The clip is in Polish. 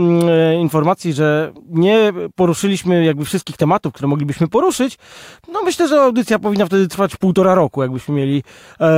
mm, e, informacji, że nie poruszyliśmy jakby wszystkich tematów, które moglibyśmy poruszyć. No myślę, że audycja powinna wtedy trwać półtora roku, jakbyśmy mieli